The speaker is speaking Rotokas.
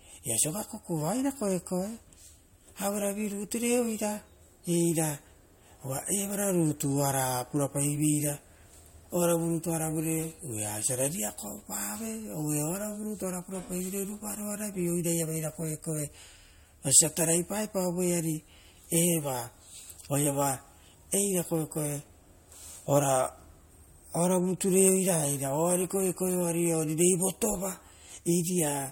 easiakukuva eira koekoe auero ruture oira era, era ova vara rutu orara purapai vera oaisio ra riako oupave ora oravu ruvaruaravi oiraiava eira koekoe osia tarai paiepao voeari va oaiava eira koekoe oa ravuruture oira era oari rei votova iria.